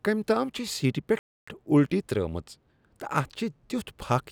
کٔمۍ تام چھےٚ سیٖٹہ پٮ۪ٹھ الٹی ترٛٲومٕژ تہٕ اتھ چھ تیتھ پھکھ